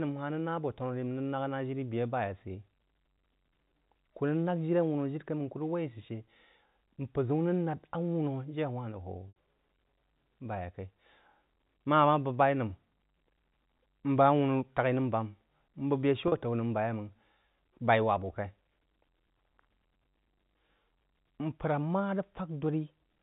nəm ha-hn rəg ná abō tanu-rí n rəg nak na jiri bē a b’aí səyeí. Kú rəg nák jirí awúnú jiri-kai mang kū rəg wái sə shə mpər ʒəun rəg nād awùnú jé a wahn rəg hō b’aí kaī. Má amá bəg b’aí nəm, m bəg awuní tak-í nəm bām, n bəg bē-shiu ataú nəm bā yeí mang, b’aí wáb, wú kai? Mpər má rəg fak dǒdri